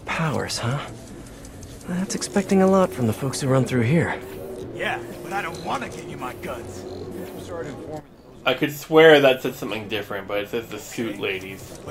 powers, huh? That's expecting a lot from the folks who run through here. Yeah, but I don't want to give you my guns. I could swear that said something different, but it says the suit ladies. But